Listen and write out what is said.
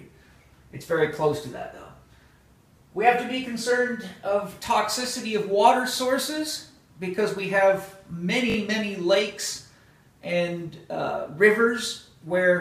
It's very close to that though. We have to be concerned of toxicity of water sources because we have many, many lakes and uh, rivers where